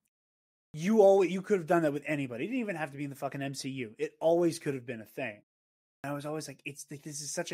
you always you could have done that with anybody it didn't even have to be in the fucking mcu it always could have been a thing and i was always like it's this is such